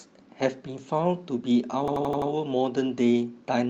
have been found to be our modernday